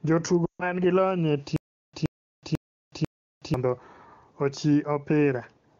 Jotugo gi lony e timbe mondo ochi opira.